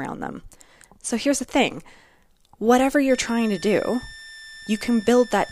around them. So here's the thing whatever you're trying to do, you can build that